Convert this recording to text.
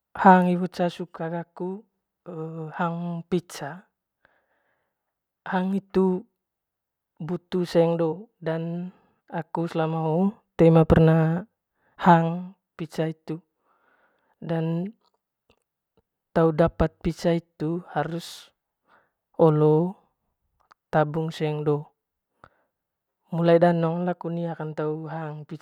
Hang ge suka gaku hang pitjza hang hitu butu seng do dan aku selama hoo toe ma perna hang pitza hitu te dapat pitza hitu harus tabung seng do mulai danong aku niakn hang